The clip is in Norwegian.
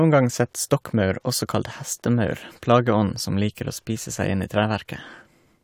noen gang sett stokkmaur, også kalt hestemaur, plageånden som liker å spise seg inn i treverket?